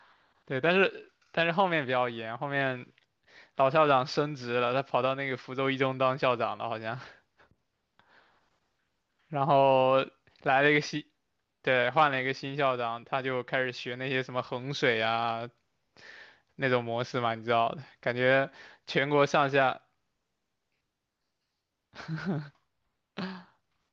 对，但是但是后面比较严，后面老校长升职了，他跑到那个福州一中当校长了好像，然后来了一个新，对，换了一个新校长，他就开始学那些什么衡水啊那种模式嘛，你知道的，感觉全国上下。